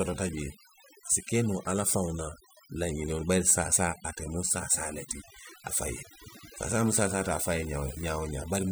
sotota jee, a si kenoo ala faŋo la laňinoo bayiri saasaa, ate musaasaa le ti afaŋ ye. Saasaa mu saasaa le ti a faŋ ye ňaa woo xaa, bari